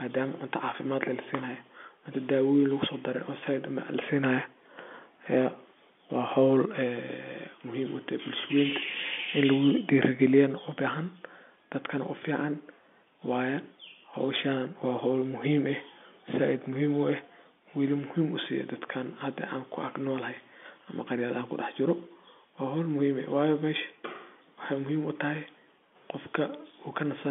marka cunta cafimad leh lasinaya cunta dawooyin leh ad u mac lasinaya wa howl muhim utahay inlagu dhiri galiya dadkana u fican waya hwshan wa howl muhim eh zaaid muhim eh wali muhim usi eeh dadka an kuag nolahay ama an kudaxjuro wa howl muhim eh wayo waxay muhim utahay qofka u kanasanaya